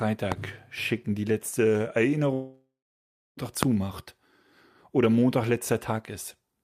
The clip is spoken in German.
Freitag schicken, die letzte Erinnerung, Montag zumacht? Oder Montag letzter Tag ist?